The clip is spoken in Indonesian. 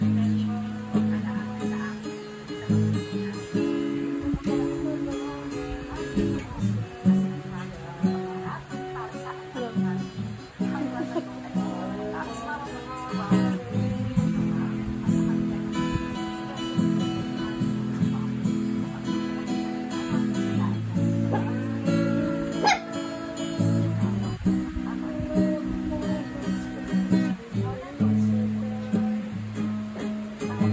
Thank you.